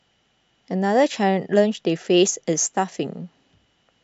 another challenge they faced is staffing